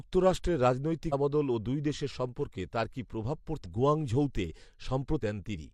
যুক্তরাষ্ট্রের রাজনৈতিক পালবাদল ও দুই দেশের সম্পর্কে তার কী প্রভাব পড়তে গুয়াংঝৌতে সম্প্রতি দেন তিনি